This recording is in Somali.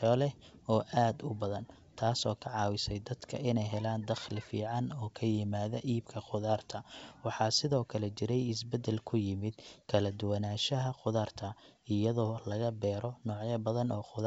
tayo leh oo aad u badan, taas oo ka caawisay dadka inay helaan dakhli fiican oo ka yimaada iibka khudaarta. Waxaa sidoo kale jiray isbeddel ku yimid kala duwanaanshaha khudaarta, iyadoo laga beero noocyo badan oo